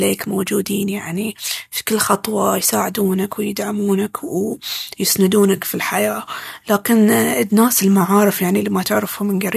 ليك موجودين يعني، في كل خطوة يساعدونك ويدعمونك ويسندونك في الحياة. لكن الناس المعارف يعني اللي ما تعرفهم من قريب